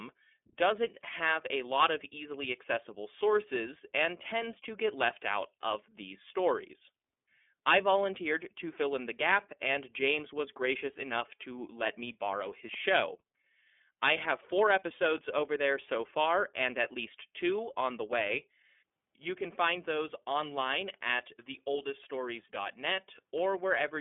doesn't have a lot of easily accessible sources and tends to get left out of these stories. I volunteered to fill in the gap, and James was gracious enough to let me borrow his show. I have four episodes over there so far, and at least two on the way, you can find those online at theoldeststories.net or wherever